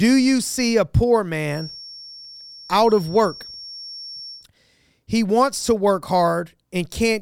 Do you see a poor man out of work? He wants to work hard and can't